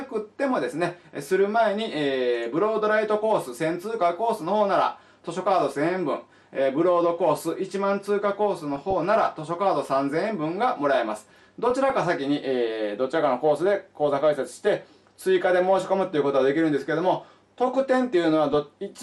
くってもですね、する前に、えー、ブロードライトコース1000通貨コースの方なら、図書カード1000円分、えー、ブロードコース1万通貨コースの方なら、図書カード3000円分がもらえます。どちらか先に、えー、どちらかのコースで講座開設して、追加で申し込むっていうことはできるんですけども、特典っていうのはど一